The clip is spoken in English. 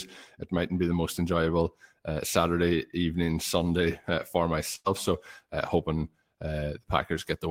it mightn't be the most enjoyable uh, Saturday evening, Sunday uh, for myself. So uh, hoping uh, the Packers get the